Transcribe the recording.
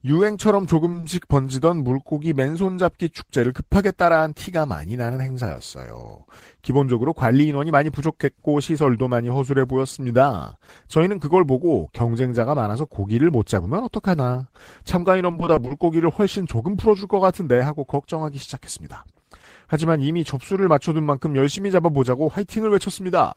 유행처럼 조금씩 번지던 물고기 맨손잡기 축제를 급하게 따라한 티가 많이 나는 행사였어요. 기본적으로 관리 인원이 많이 부족했고 시설도 많이 허술해 보였습니다. 저희는 그걸 보고 경쟁자가 많아서 고기를 못 잡으면 어떡하나. 참가 인원보다 물고기를 훨씬 조금 풀어줄 것 같은데 하고 걱정하기 시작했습니다. 하지만 이미 접수를 맞춰둔 만큼 열심히 잡아보자고 화이팅을 외쳤습니다.